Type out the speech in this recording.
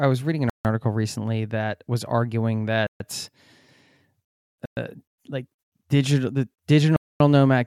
i was reading an article recently that was arguing that uh, like digital the digital nomad